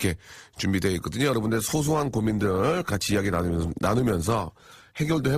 이렇게 준비되어 있거든요. 여러분들 소소한 고민들 같이 이야기 나누면서, 나누면서 해결도